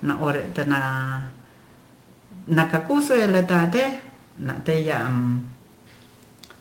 na'ore tena nakakuso eletate na'teya'am